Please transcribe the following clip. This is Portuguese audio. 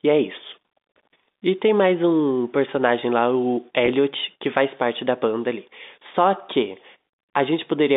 E é isso. E tem mais um personagem lá, o Elliot, que faz parte da banda ali. Só que a gente poderia